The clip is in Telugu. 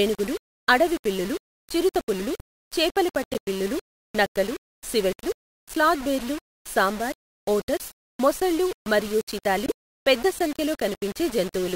ఏనుగులు, అడవి పిల్లులు, చిరుతపులులు, చేపలు పట్టే పిల్లులు, నక్కలు, సివెట్లు, స్లాత్ బేర్లు, సాంబార్, ఓటర్స్, మొసళ్ళు మరియు చితాలు పెద్ద సంఖ్యలో కనిపించే జంతువులు.